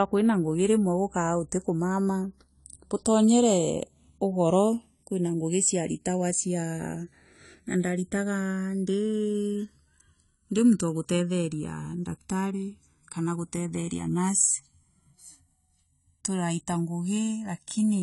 kûina ngûgi moni gûkaa ûti kûmama bisronyere ûgoro kwina ngûi aaritagwa, indariraga ndi mûntû ogisthereria ndagrari kan gûretheria nûrse tûkarira ngûgi lakini